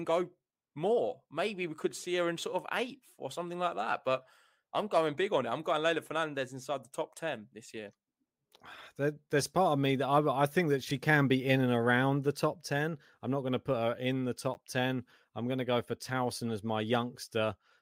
go more. Maybe we could see her in sort of eighth or something like that. But I'm going big on it. I'm going Leylah Fernandez inside the top 10 this year. There's part of me that I, I, think that she can be in and around the top 10. I'm not going to put her in the top 10. I'm going to go for Tauson as my youngster